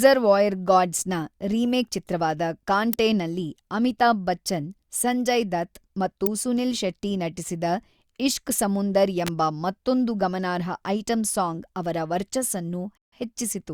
'Reservoir dogs' ನ remake ಚಿತ್ರವಾದ 'ಕಾಂಟೆ' ನಲ್ಲಿ ಅಮಿತಾಬ್ ಬಚ್ಚನ್, ಸಂಜಯ್ ದತ್ ಮತ್ತು ಸುನಿಲ್ ಶೆಟ್ಟಿ ನಟಿಸಿದ 'ಇಷ್ಕ್ ಸಮುಂದರ್' ಎಂಬ ಮತ್ತೊಂದು ಗಮನಾರ್ಹ ಐಟಂ ಸಾಂಗ್ ಅವರ ವರ್ಚಸ್ಸನ್ನು ಹೆಚ್ಚಿಸಿತು.